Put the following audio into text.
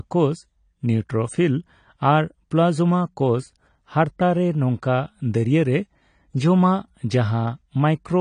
ᱠᱳᱥ, neutrophil ᱟᱨ plasma ᱠᱳᱥ, ᱦᱟᱨᱛᱟᱨᱮ ᱱᱚᱝᱠᱟ ᱫᱟᱹᱨᱭᱟᱹᱨᱮ ᱡᱚᱢᱟᱜᱼᱟ, ᱡᱟᱦᱟᱸ